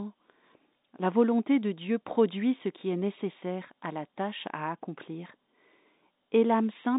la volonté de Dieu produit ce qui est nécessaire à la tâche à accomplir, et l'âme simple